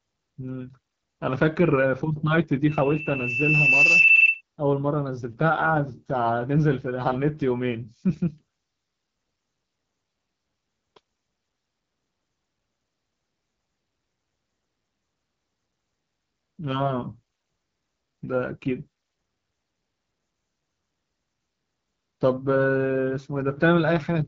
مم. انا فاكر فورتنايت دي حاولت انزلها مرة اول مرة نزلتها قعدت تع- ننزل في على النت يومين اه ده أكيد طب آه، اسمه إيه ده بتعمل أي حاجة